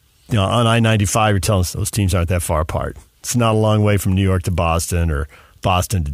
you know on I ninety five. You're telling us those teams aren't that far apart. It's not a long way from New York to Boston or Boston to